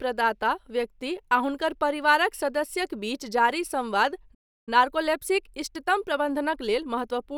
प्रदाता, व्यक्ति, आ हुनकर परिवारक सदस्यक बीच जारी संवाद नार्कोलेप्सीक इष्टतम प्रबन्धनक लेल महत्वपूर्ण